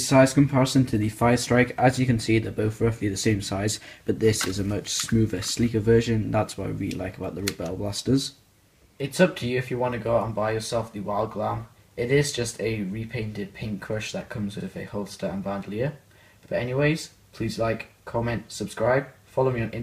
size comparison to the Firestrike. Strike. As you can see, they're both roughly the same size, but this is a much smoother, sleeker version. That's what I really like about the Rebelle Blasters. It's up to you if you want to go out and buy yourself the Wild Glam it is just a repainted pink crush that comes with a holster and bandolier. But anyways, please like, comment, subscribe, follow me on